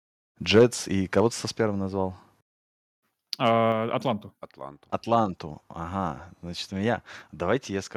Джетс и кого ты со первым назвал? А, Атланту. Атланту. Атланту. Ага. Значит, меня. Давайте я